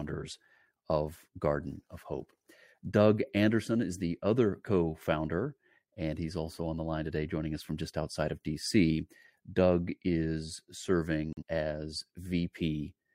founders of Garden of Hope. Doug Anderson is the other co founder, and he's also on the line today, joining us from just outside of DC. Doug is serving as VP